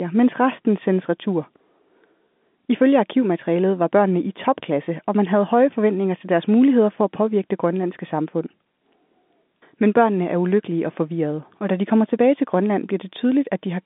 mens resten sendes retur. Ifølge arkivmaterialet var børnene i topklasse, og man havde høje forventninger til deres muligheder for at påvirke det grønlandske samfund. Men børnene er ulykkelige og forvirrede, og da de kommer tilbage til Grønland, bliver det tydeligt, at de har